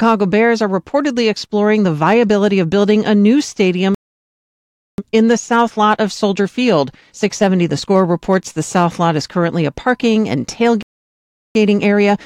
Chicago Bears are reportedly exploring the viability of building a new stadium in the south lot of Soldier Field. 670 The Score reports the south lot is currently a parking and tailgating area.